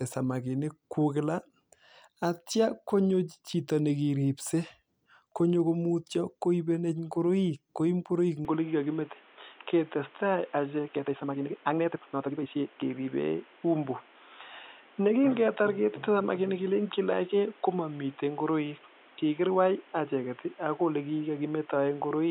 samakinik kou kila ak yeityo konyo chito ne kiribse ko mutyo koib ngoroik en Ole kikametoen ketestai achek ketech samakinik ak netit noton kiboisien keribe umbu yekitar keteche samakinik kelen kilach ge ko mamiten ngoroik kikirwai acheget ii agoi Ole kikokimetoen ngoroik